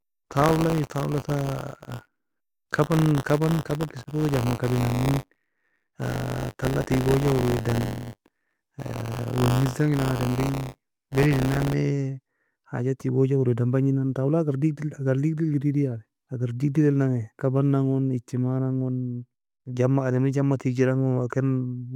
Tawlai tawlata kaben kaban kabaka eskirosa jamen kabienani, tala teagoja werweadan wenisdanginan ademri, beledin nannae hajag teagoja werweadan bagninan, tawla agar deagidl deagidil greadi yan, agar deagidil elnami kabana gon, ijtimaana gon, jaman ademri jaman teagijenan gon, ken